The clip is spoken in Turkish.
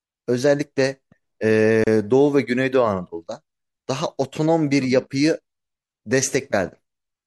özellikle e, Doğu ve Güneydoğu Anadolu'da daha otonom bir yapıyı desteklerdim.